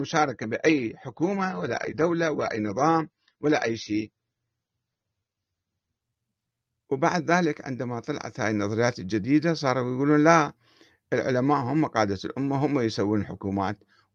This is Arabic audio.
المشاركة بأي حكومة ولا أي دولة وأي نظام ولا أي شيء وبعد ذلك عندما طلعت هاي النظريات الجديدة صاروا يقولون لا العلماء هم قادة الأمة هم يسوون الحكومات